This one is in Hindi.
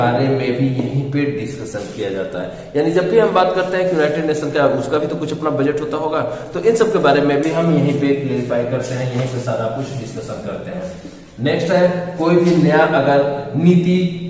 बारे में भी यहीं पे डिस्कशन किया जाता है यानी जब भी हम बात करते हैं कि यूनाइटेड नेशन का उसका भी तो कुछ अपना बजट होता होगा तो इन सब के बारे में भी हम यहीं पे क्लियरिफाई करते हैं यहीं पे सारा कुछ डिस्कशन करते हैं नेक्स्ट है कोई भी नया अगर नीति